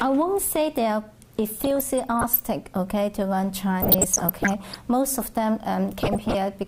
I won't say they are enthusiastic, okay, to learn Chinese, okay. Most of them um, came here